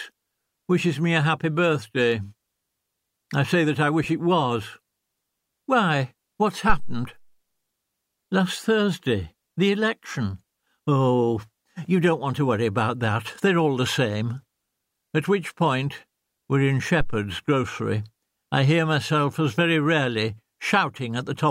wishes me a happy birthday. I say that I wish it was. Why, what's happened? Last Thursday, the election. Oh, you don't want to worry about that. They're all the same. At which point, we're in Shepherd's grocery. I hear myself as very rarely shouting at the top